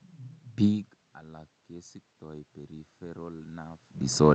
biik alak kesiktoi peripheral nerve disorders